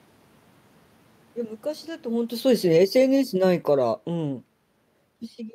いや、昔だと本当そうですよね。SNS ないから。うん。不思